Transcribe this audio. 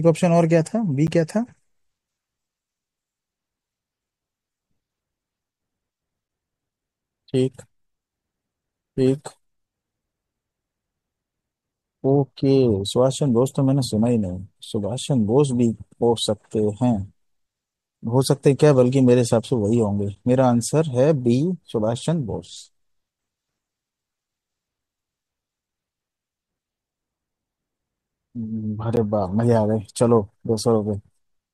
एक ऑप्शन और क्या था बी क्या था ठीक ठीक ओके सुभाष चंद्र बोस तो मैंने सुना ही नहीं सुभाष चंद्र बोस भी हो सकते हैं हो सकते हैं क्या बल्कि मेरे हिसाब से वही होंगे मेरा आंसर है बी सुभाष चंद्र बोस हम्म, अरे वाह मजा आ गए चलो दो सौ रुपये